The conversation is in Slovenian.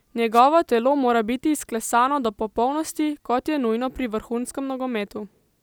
Njegovo telo mora biti izklesano do popolnosti, kot je nujno pri vrhunskem nogometu.